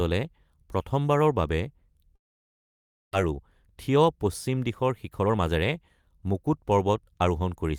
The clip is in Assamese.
দলে প্ৰথমবাৰৰ বাবে আৰু থিয় পশ্চিম দিশৰ শিখৰৰ মাজেৰে মুকুট পৰ্বত আৰোহণ